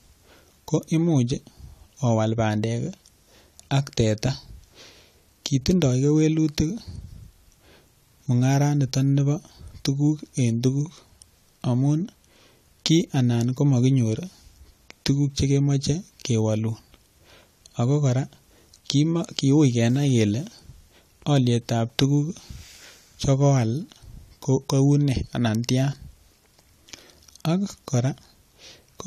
ko Imuch owal bandek ak teta ki tindoi kewelutik mungaraniton nibo tuguk en tuguk amun ki anan komokinyor tuguk Che kemoche kewolun ako kora kiui kenai kele alyet ab tuguk Che koal koune anan tian ak kora ko